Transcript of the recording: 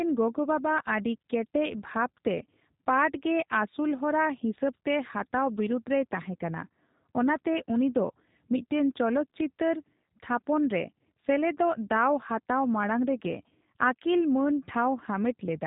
ᱜᱚᱜᱚᱼᱵᱟᱵᱟ ᱟᱹᱰᱤ ᱠᱮᱴᱮᱡ ᱵᱷᱟᱵᱽᱛᱮ ᱯᱟᱴᱷ ᱜᱮ ᱟᱥᱩᱞᱦᱚᱨᱟ ᱦᱤᱥᱟᱹᱵᱽᱛᱮ ᱦᱟᱛᱟᱣ ᱵᱤᱨᱩᱫᱷ ᱨᱮᱭ ᱛᱟᱦᱮᱸᱠᱟᱱᱟᱼᱚᱱᱟᱛᱮ ᱩᱱᱤ ᱫᱚ ᱢᱤᱫᱴᱟᱝ ᱪᱚᱞᱚᱛᱪᱤᱛᱟᱹᱨ ᱛᱷᱟᱯᱚᱱᱨᱮ ᱥᱮᱞᱮᱫᱚᱜ ᱫᱟᱣ ᱦᱟᱛᱟᱣ ᱢᱟᱲᱟᱝ ᱨᱮᱜᱮ ᱟᱹᱠᱤᱞ ᱢᱟᱹᱱ ᱴᱷᱟᱸᱣ ᱦᱟᱢᱮᱴ ᱞᱮᱫᱟ